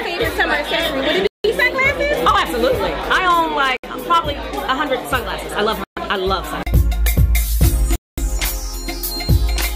favorite summer accessory sunglasses? Oh, absolutely. I own like probably 100 sunglasses. I love, I love sunglasses.